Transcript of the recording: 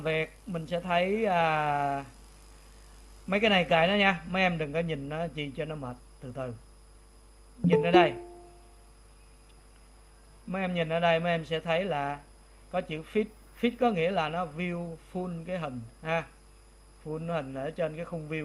việc mình sẽ thấy à, mấy cái này cài nó nha mấy em đừng có nhìn nó chi cho nó mệt từ từ nhìn ở đây mấy em nhìn ở đây mấy em sẽ thấy là có chữ fit fit có nghĩa là nó view full cái hình ha full hình ở trên cái khung view